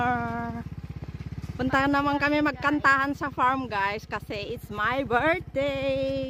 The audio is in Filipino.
Punta naman kami magkantahan sa farm guys kasi it's my birthday.